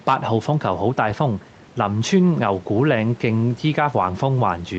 八號風球好大風，林村牛牯嶺徑依家橫風橫